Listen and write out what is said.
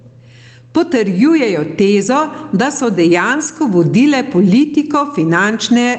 Potrjujejo tezo, da so dejansko vodile politiko finančne